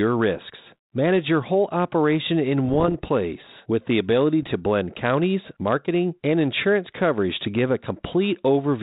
your risks. Manage your whole operation in one place with the ability to blend counties, marketing, and insurance coverage to give a complete overview